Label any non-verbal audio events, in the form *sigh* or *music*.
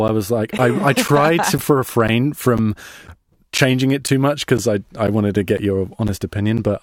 I was like, I, I tried to *laughs* refrain from changing it too much because I I wanted to get your honest opinion, but